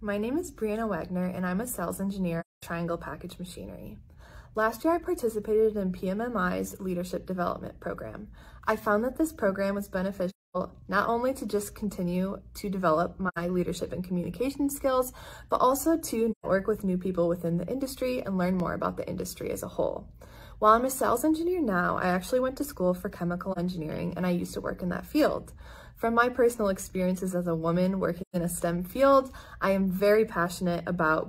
my name is Brianna Wagner and I'm a sales engineer Triangle Package Machinery. Last year I participated in PMMI's Leadership Development Program. I found that this program was beneficial not only to just continue to develop my leadership and communication skills, but also to network with new people within the industry and learn more about the industry as a whole. While I'm a sales engineer now, I actually went to school for chemical engineering and I used to work in that field. From my personal experiences as a woman working in a STEM field, I am very passionate about